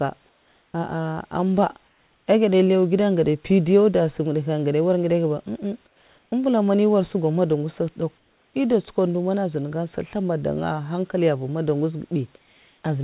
amba èhn gèda nlèw ngèd aga ndè mpidi a sam ngidè aga da nwr ngidè ba uhm uhm ambula man è'gada nwar nsuga madwamgwoz sata dè kw' èh da tskwa ndo man zinè man nzlèmbad hankali a madwangwoz bi azina